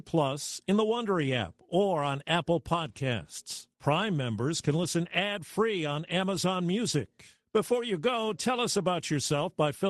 Plus in the Wondery app or on Apple Podcasts. Prime members can listen ad-free on Amazon Music. Before you go, tell us about yourself by filling